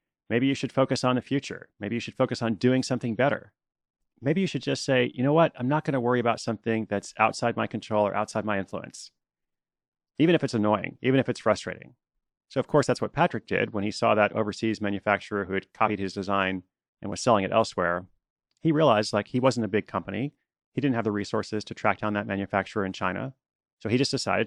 Maybe you should focus on the future. Maybe you should focus on doing something better. Maybe you should just say, you know what, I'm not going to worry about something that's outside my control or outside my influence, even if it's annoying, even if it's frustrating. So, of course, that's what Patrick did when he saw that overseas manufacturer who had copied his design and was selling it elsewhere, he realized like he wasn't a big company. He didn't have the resources to track down that manufacturer in China. So he just decided